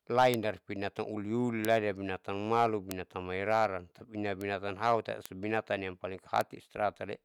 Lain dari binatan uliuli, lain dari binatan malu binatan mairaran tuina binatan hauta binatan siam paling kahati, istirahat ele.